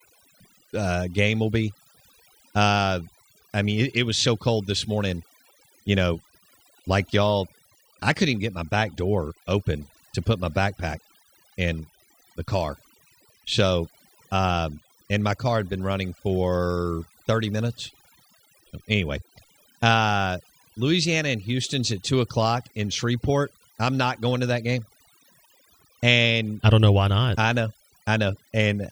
uh, game will be. Uh, I mean, it, it was so cold this morning, you know, like y'all, I couldn't even get my back door open to put my backpack in the car so, um, and my car had been running for 30 minutes. So, anyway, uh, Louisiana and Houston's at two o'clock in Shreveport. I'm not going to that game. And I don't know why not. I know. I know. And